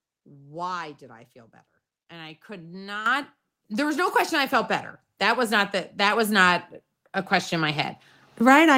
why did I feel better? And I could not, there was no question I felt better. That was not the, that was not a question in my head. Right, I